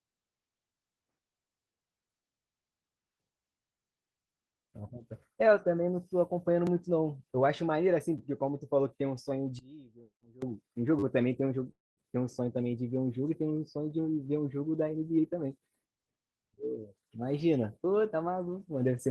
É, eu também não tô acompanhando muito, não. Eu acho maneiro, assim, porque como tu falou que tem um sonho de ir ver um jogo, um jogo também tem um jogo, tem um sonho também de ver um jogo e tem um sonho de ver um jogo da NBA também. Pô, imagina. Pô, tá maluco, mano. Deve ser